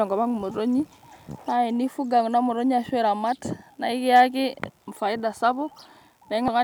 tenkopang motonyik. naa tenifuga kuna motonyik ashu iramat naa ekiyaki faida sapuk . naa ingas oltungani